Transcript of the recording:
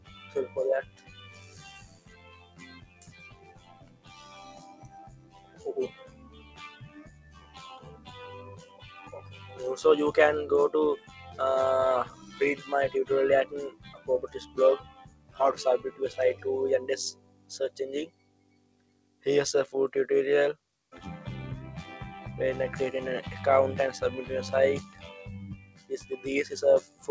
sorry for that. Oh. So you can go to uh, read my tutorial at uh, properties blog how to submit your site to Yandex search engine here's a full tutorial when I create an account and submit your site this, this is a full